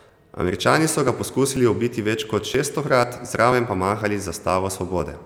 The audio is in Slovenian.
Američani so ga poskusili ubiti več kot šeststokrat, zraven pa mahali z zastavo svobode.